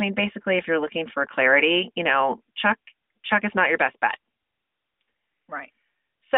mean, basically, if you're looking for clarity, you know, Chuck, Chuck is not your best bet. Right.